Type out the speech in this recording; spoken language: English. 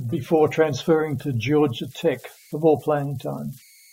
before transferring to Georgia Tech for more playing time.